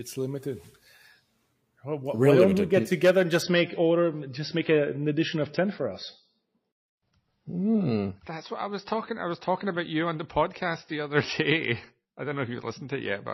It's limited. Well, why, really why don't limited. we get together and just make order, just make a, an edition of ten for us? Mm. That's what I was talking. I was talking about you on the podcast the other day. I don't know if you've listened to it yet, but I